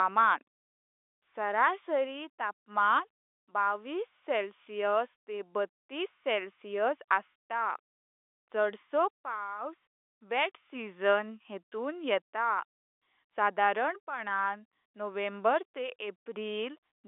हावामान, सरासरी तापमान बावीस सेल्सियस तेह बत्तीस सेल्सियस असता। छडसो पावस वेट सिझन हेतून येता। साधारणपणें नोव्हेंबर तेह एप्रिल,